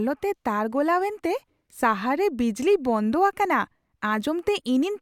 ᱞᱚᱞᱚᱛᱮ ᱛᱟᱨ ᱜᱚᱞᱟᱣ ᱮᱱᱛᱮ ᱥᱟᱦᱟᱨ ᱨᱮ ᱵᱤᱡᱽᱞᱤ ᱵᱚᱱᱫᱚ ᱟᱠᱟᱱᱟ ᱟᱧᱡᱚᱢᱛᱮ ᱤᱧᱤᱧ